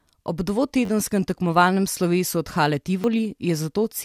Ob dvotedenskem tekmovalnem slovesu od hale Tivoli je zato